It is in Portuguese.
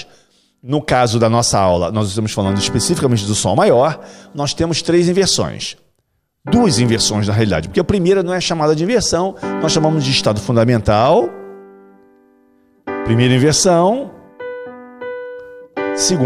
no caso da nossa aula, nós estamos falando especificamente do Sol maior, nós temos três inversões. Duas inversões, na realidade, porque a primeira não é chamada de inversão, nós chamamos de estado fundamental. Primeira inversão, segunda